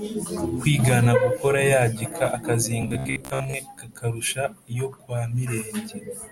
kwigana gukora yagika akazinga ke kamwe kakarusha iyo kwa Mirenge